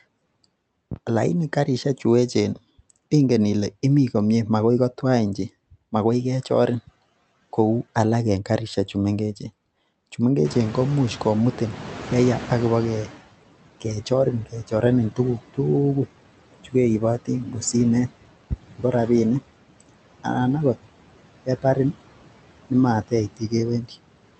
lakini karisiek chu echen ingen ile imii komie makoi kotwain chi makoi kechorin kou alak en karisiek chu mengechen chu mengechen komuch komutin yeyaa ak kobo kechorin kechorenin tuguk tugul chekeiboti ngo simet, ngo rapinik anan akot kebarin ih nemateit yekewendii